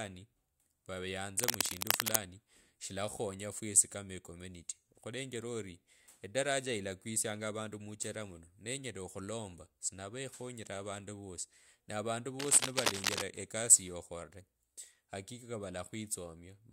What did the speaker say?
vayanze mushindu fulani shilakhukhonya fwesi kama ecommunity. Khulenjela ori edaraja yila kwisianga avandu muchera muno nenyera okhulemba sinava ekhonyire avandu vosi. Na vondu vosi nivalenjela ekasi ya okherire hakika valakhwitsyomia